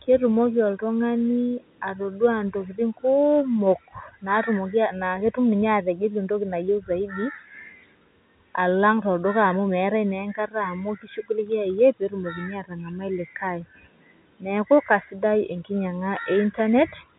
ketumoki oltung'ani atodua ntokiting' kuumok, natumoki naketum ninye ategelu entoki nayieu zaidi, alang' tolduka amu meetae naa enkata amu ki shughulikiai iyie, petumokini atang'amai likae. Neeku kasidai enkinyang'a e Internet